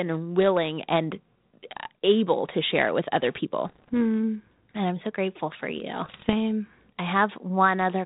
and willing and uh, able to share it with other people. Mm. And I'm so grateful for you. Same. I have one other